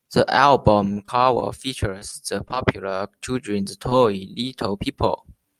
The album cover features the popular children's toy Little People.